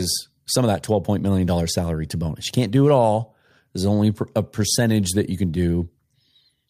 his some of that twelve point million dollar salary to bonus. You can't do it all. There's only a percentage that you can do.